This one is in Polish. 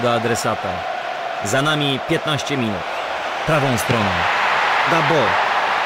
do adresata. Za nami 15 minut. Prawą stroną. Dabo.